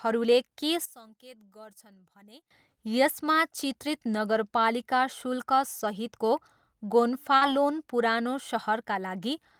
के सङ्केत गर्छन् भने यसमा चित्रित नगरपालिका शुल्क सहितको गोन्फालोन पुरानो सहरका लागि